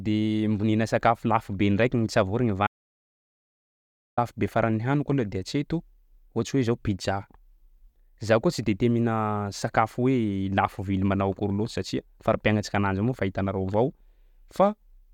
de mbo nihina sakafo lafobe ndraiky tsy avory gny vandy lafobe farany nihaniko aloha de hatreto ohatry hoe zao pizza, zaho koa tsy de tia mihina sakafo hoe lafo vily manao akory loatsy satsia fari-piainantsika ana zao moa fa hitanareo avao fa